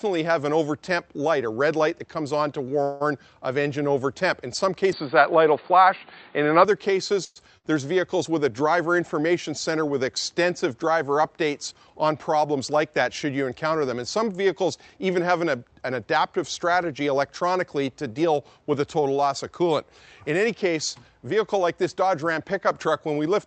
have an over temp light, a red light that comes on to warn of engine over temp. In some cases, that light will flash. And in other cases, there's vehicles with a driver information center with extensive driver updates on problems like that should you encounter them. And some vehicles even have an an adaptive strategy electronically to deal with a total loss of coolant. In any case, vehicle like this Dodge Ram pickup truck, when we lift